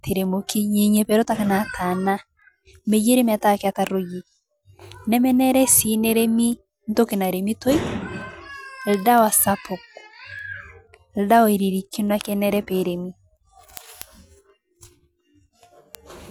naatana meyiari metaa ketaroyie, nemenere sii peremi ntoki naremitoi ldawa sapuk, ldawa oririkino ake eyiari peremi.